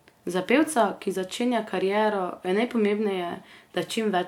Za pevca, ki začenja kariero, je najpomembneje, da čim več